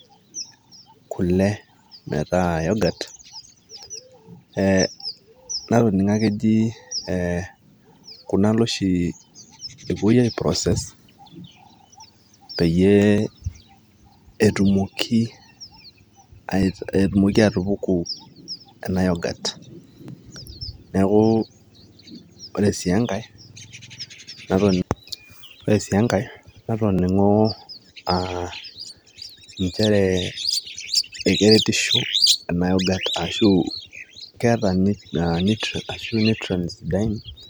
kule metaa yoghurt ,eh natoning'o ake eji kunale oshi epuoi ai process ,peyie etumoki atupuku ena yoghurt. Neeku ore si enkae, natoning'o ah njere ekeretisho ena yoghurt ashu keeta nutrients